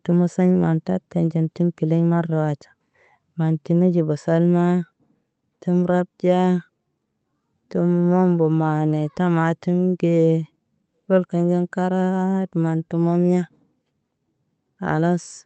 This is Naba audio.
təm məseŋg maan ta kenɟen təŋ kileɲ marway tə. Maan tə minɟe vəsar na təŋg rar pə ɟiya. Tum nɔr mbo maarne ta maa təŋge. Ndɔl kaɲa kaaraat maan teŋ mɔrɲa kalas.